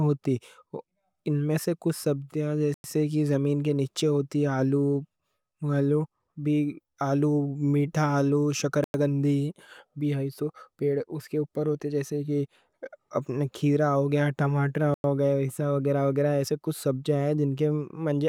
ہوتی ہیں۔ ان میں سے کچھ سبزیاں زمین کے نیچے ہوتی ہیں: آلو، میٹھا آلو، شکر قندی۔ پھر اس کے اوپر ہوتی ہیں، جیسے کہ اپنا کھیرا ہو گیا، ٹماٹر ہو گیا، وغیرہ وغیرہ۔ ایسے کچھ سبزیاں ہیں جن کے منجے